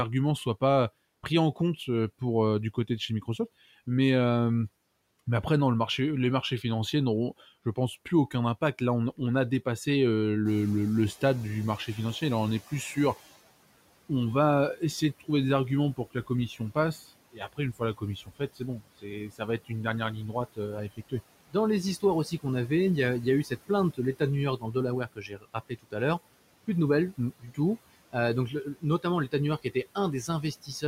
arguments soient pas pris en compte euh, pour euh, du côté de chez Microsoft, mais mais après, non le marché, les marchés financiers n'auront, je pense, plus aucun impact. Là, on, a dépassé le, stade du marché financier. Là, on est plus sûr. on va essayer de trouver des arguments pour que la commission passe, et après, une fois la commission faite, c'est bon, c'est, ça va être une dernière ligne droite à effectuer. Dans les histoires aussi qu'on avait, il y, y, a eu cette plainte de l'État de New York dans le Delaware que j'ai rappelé tout à l'heure, plus de nouvelles mm. du tout. Euh, donc, notamment, l'État de New York était un des investisseurs.